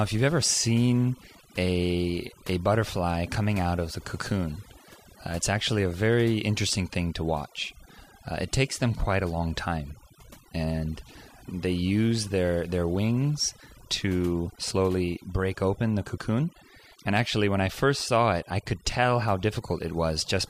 if you've ever seen a, a butterfly coming out of the cocoon, uh, it's actually a very interesting thing to watch. Uh, it takes them quite a long time, and they use their, their wings to slowly break open the cocoon and actually, when I first saw it, I could tell how difficult it was just